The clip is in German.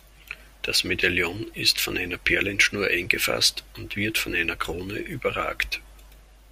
Das Medaillon ist von einer Perlenschnur eingefasst und wird von einer Krone überragt.